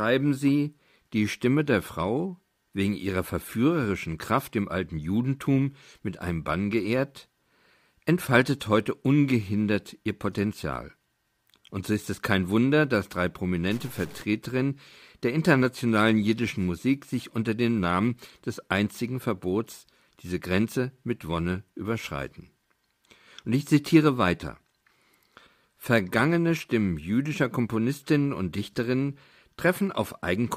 schreiben sie, die Stimme der Frau, wegen ihrer verführerischen Kraft im alten Judentum mit einem Bann geehrt, entfaltet heute ungehindert ihr Potenzial. Und so ist es kein Wunder, dass drei prominente Vertreterinnen der internationalen jiddischen Musik sich unter dem Namen des einzigen Verbots diese Grenze mit Wonne überschreiten. Und ich zitiere weiter. Vergangene Stimmen jüdischer Komponistinnen und Dichterinnen treffen auf